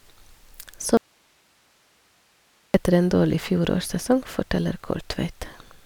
- ,etter en dårlig fjorårssesong, forteller Kolltveit.